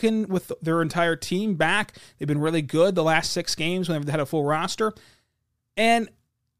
with their entire team back. They've been really good the last six games when they've had a full roster. And